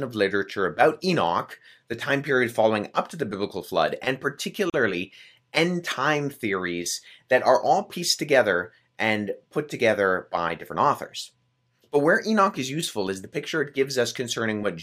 of literature about Enoch, the time period following up to the biblical flood, and particularly end time theories that are all pieced together and put together by different authors. But where Enoch is useful is the picture it gives us concerning what